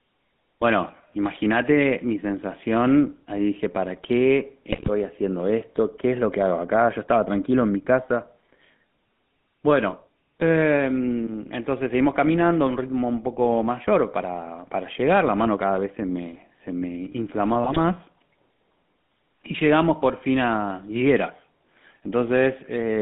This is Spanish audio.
Bueno, imagínate mi sensación, ahí dije, ¿para qué estoy haciendo esto? ¿Qué es lo que hago acá? Yo estaba tranquilo en mi casa. Bueno, em, entonces seguimos caminando a un ritmo un poco mayor para, para llegar. La mano cada vez se me, se me inflamaba más. Y llegamos por fin a Higueras. Entonces eh,